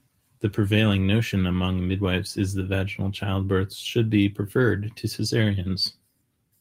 The prevailing notion among midwifes is that vaginal childbirths should be preferred to cesareans.